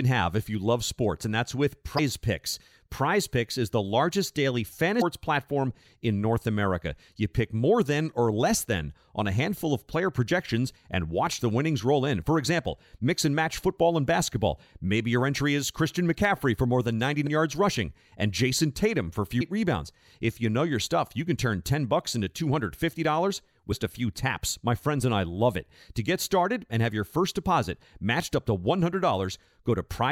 have if you love sports, and that's with Prize Picks. Prize Picks is the largest daily fantasy sports platform in North America. You pick more than or less than on a handful of player projections and watch the winnings roll in. For example, mix and match football and basketball. Maybe your entry is Christian McCaffrey for more than 99 yards rushing and Jayson Tatum for fewer 8 rebounds. If you know your stuff, you can turn 10 bucks into $250 just a few taps. My friends and I love it. To get started and have your first deposit matched up to $100, go to